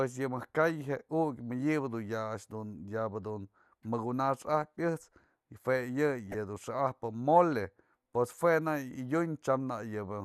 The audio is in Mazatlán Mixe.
Pues yë mëjk ka'ay je ukyë medyëbë du ya a'ax dun yabë mëkuna'ax ajpyë ëjt's jue yë, yë du'u xa'ajpyë mole, pues jue nak yë yadiun tyam nak yë dun